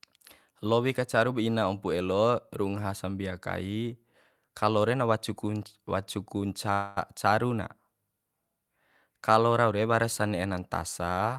Lowi ka carub ina ompu elo ru'u ngaha sambia kai kalo re na wacu ku wacu ku caru na kalo rau re warasa ne'e na ntasa